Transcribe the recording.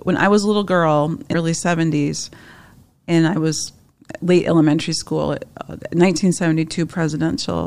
when I was a little girl in early 70s and I was late elementary school, uh, 1972 presidential